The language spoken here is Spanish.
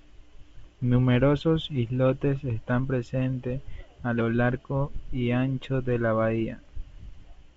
Numerosos islotes están presentes a lo largo y ancho de la Bahía.